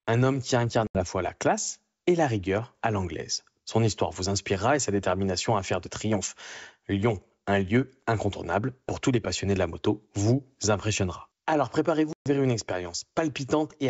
Un homme qui incarne fois la classe et la rigueur à l'anglaise. Son histoire vous inspirera et sa détermination à faire de triomphe. Lyon, un lieu incontournable pour tous les passionnés de la moto, vous impressionnera. Alors préparez-vous vivre une expérience palpitante et